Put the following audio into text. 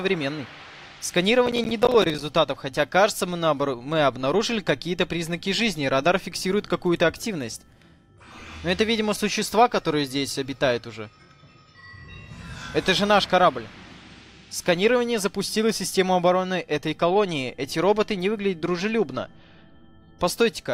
современный. Сканирование не дало результатов, хотя кажется мы, наоборот, мы обнаружили какие-то признаки жизни, радар фиксирует какую-то активность. Но это, видимо, существа, которые здесь обитают уже. Это же наш корабль. Сканирование запустило систему обороны этой колонии. Эти роботы не выглядят дружелюбно. Постойте-ка,